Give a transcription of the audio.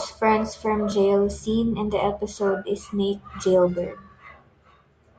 friends from jail seen in the episode is Snake Jailbird.